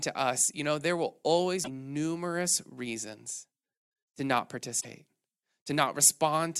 to us, you know, there will always numerous reasons to not participate, to not respond